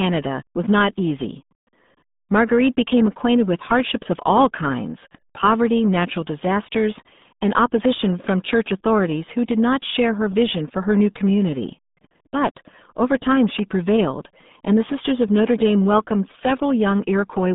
Canada was not easy. Marguerite became acquainted with hardships of all kinds poverty, natural disasters, and opposition from church authorities who did not share her vision for her new community. But over time she prevailed, and the Sisters of Notre Dame welcomed several young Iroquois